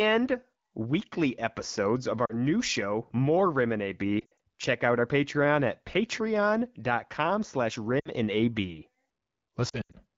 and weekly episodes of our new show, More Rim and AB, check out our Patreon at patreon.com slash rim and AB. Listen,